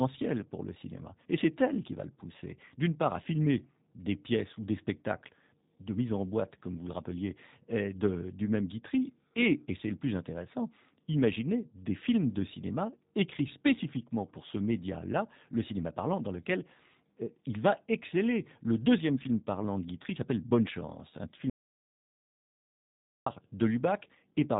potentielles pour le cinéma. Et c'est elle qui va le pousser, d'une part à filmer des pièces ou des spectacles de mise en boîte, comme vous le rappeliez, euh, de, du même Guitry, et, et c'est le plus intéressant, imaginer des films de cinéma écrits spécifiquement pour ce média-là, le cinéma parlant, dans lequel euh, il va exceller. Le deuxième film parlant de Guitry s'appelle Bonne Chance, un film par Delubac et par